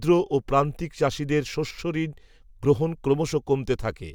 ও প্রান্তিক চাষিদের, শস্যঋণ গ্রহণ ক্রমশ, কমতে থাকে